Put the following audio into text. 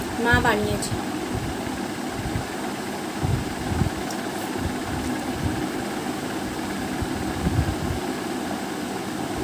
মা বানিয়েছে